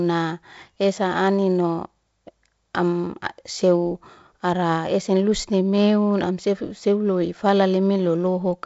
amhuna esa annin o am seu ara esi ne lusnemeun am sefu seulo i fala le me lolo ho ak